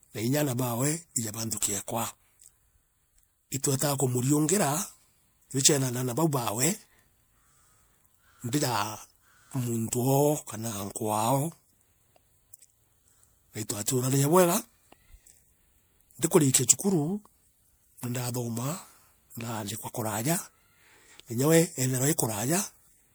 na inya aana baawe ija ba nthuki ekwa. Itwetaa kumuriungiira, twichethaa na aana bau baawe, ndija muuntu woo, kana ankoo wao na itwaturanagia bweega. Ndikurikia cukuru ndaathoma, ndaandikwa kuraaja, inya we eethirwa ee kuraaja,